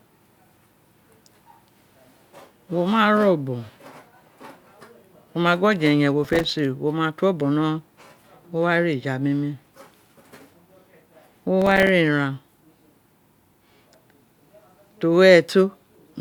wo ma re obon wo ma gin oje eyen wo fe se o wo ma to obon ni gho wo wa ra eja mimi wo wa ra eren ti ogho re to